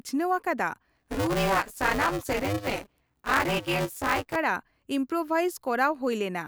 ᱵᱤᱪᱷᱱᱟᱹᱣ ᱟᱠᱟᱫᱟ, ᱨᱩ ᱨᱮᱭᱟᱜ ᱥᱟᱱᱟᱢ ᱥᱮᱨᱮᱧ ᱨᱮ ᱙᱐ ᱥᱟᱭ ᱠᱟᱲᱟ ᱤᱢᱯᱨᱳᱵᱷᱟᱭᱤᱡ ᱠᱚᱨᱟᱣ ᱦᱩᱭ ᱞᱮᱱᱟ